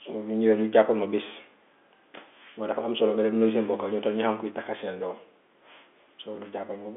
So ñu jàppal ma bis, xam nga dafa am solo nga dem nuyu seen mbokka, ñoom tam ñu xam kuy takka seen doom. So ñu jàppal ma